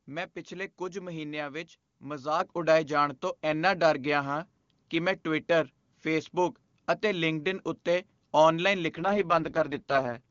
ਮੈਂ ਪਿਛਲੇ ਕੁੱਝ ਮਹੀਨਿਆਂ ਵਿੱਚ ਮਜ਼ਾਕ ਉਡਾਏ ਜਾਣ ਤੋਂ ਇੰਨਾ ਡਰ ਗਿਆ ਹਾਂ ਕੀ ਮੈਂ ਟਵਿੱਟਰ, ਫੇਸਬੁੱਕ ਅਤੇ ਲਿੰਕਡਇਨ ਉੱਤੇ ਔਨਲਾਈਨ ਲਿਖਣਾ ਹੀ ਬੰਦ ਕਰ ਦਿੱਤਾ ਹੈ